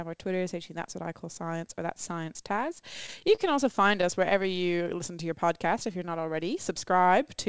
or Twitter, searching That's What I Call Science or That's Science Taz. You can also find us wherever you listen to your podcast if you're not already. Subscribe